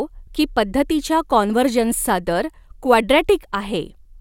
की पद्धतीच्या कॉन्व्हर्जन्सचा दर क्वाड्रॅटिक आहे.